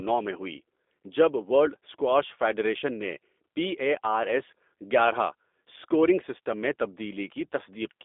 نو میں ہوئی جب ورلڈ اسکواش فیڈریشن نے پی اے آر ایس گیارہ اسکورنگ سسٹم میں تبدیلی کی تصدیق